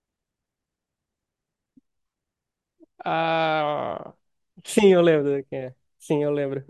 Ah, sim, eu lembro quem é. Sim, eu lembro.